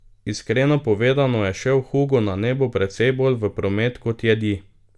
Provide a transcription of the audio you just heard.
Iskreno povedano je šel hugo na nebu precej bolj v promet kot jedi.